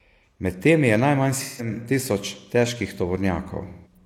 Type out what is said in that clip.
Med temi je najmanj tisoč težkih tovornjakov.